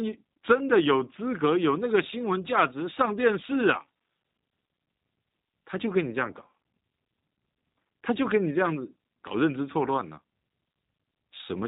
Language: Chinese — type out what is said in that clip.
真的有资格有那个新闻价值上电视啊？他就跟你这样搞，他就跟你这样子搞认知错乱呢？什么